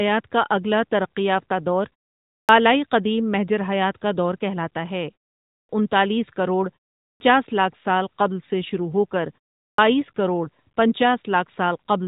کا اگلا ترقی یافتہ دور بالائی قدیم محجر حیات کا دور کہلاتا ہے انتالیس کروڑ پنچاس لاکھ سال قبل سے شروع ہو کر باییس کروڑ پنچاس لاکھ سال قبل